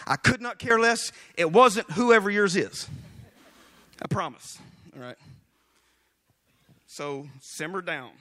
I could not care less. It wasn't whoever yours is. I promise. All right. So simmer down.